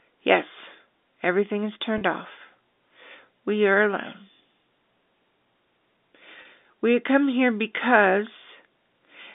Yes, everything is turned off. We are alone. We have come here because.